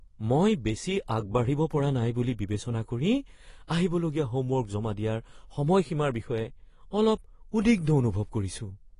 মই বেছি আগবাঢ়িব পৰা নাই বুলি বিবেচনা কৰি আহিবলগীয়া হোমৱৰ্ক জমা দিয়াৰ সময়সীমাৰ বিষয়ে অলপ উদ্বিগ্ন অনুভৱ কৰিছো।